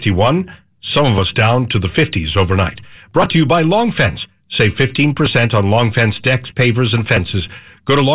61, some of us down to the 50s overnight. Brought to you by Long Fence. Save 15% on Long Fence decks, pavers, and fences. Go to